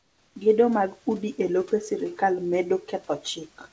Gedo mag udi e lope sirkal medo ketho chik.